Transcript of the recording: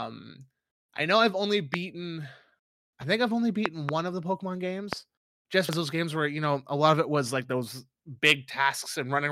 Um, I know I've only beaten, I think I've only beaten one of the Pokemon games, just because those games where you know a lot of it was like those big tasks and running